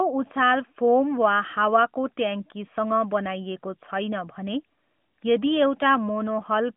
उछाल फोम वा हावाको ट्याङ्कीसँग बनाइएको छैन भने, यदि एउटा मोनोहल